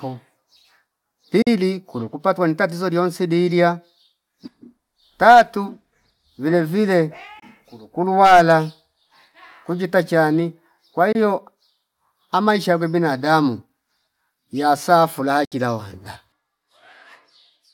pili kulu kupatwa ni tatizo liyonse dilia tatu vilevile kuru kulu wala kujita chani kwa hio amaisha yakwe binadamu yasa fulaha chila wanda